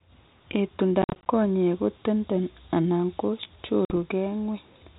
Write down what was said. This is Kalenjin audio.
Etundab konyek ko tenden anan ko choruke ng'weny